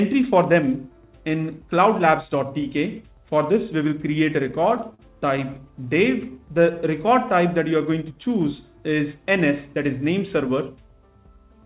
entry for them in cloudlabs.tk for this, we will create a record type dev. The record type that you are going to choose is NS, that is name server,